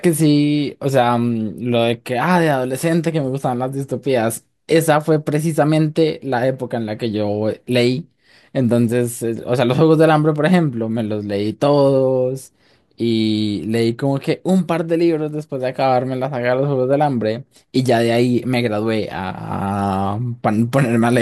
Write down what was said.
que sí, o sea, mm, lo de que, ah, de adolescente que me gustaban las distopías, esa fue precisamente la época en la que yo leí. Entonces, eh, o sea, los Juegos del Hambre, por ejemplo, me los leí todos y leí como que un par de libros después de acabarme la saga de los Juegos del Hambre y ya de ahí me gradué a, a pon- ponerme a